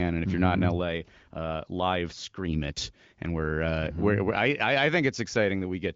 And if you're not in mm-hmm. LA, uh, live scream it. And we're, uh, mm-hmm. we're, we're, I, I think it's exciting that we get